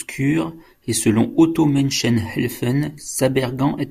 obscures et selon Otto Maenchen-Helfen, Zabergan est un